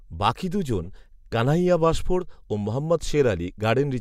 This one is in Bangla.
বাকি দুজন কানহাইয়া বাশফোড় ও মহম্মদ শের আলি, গার্ডেনরিচের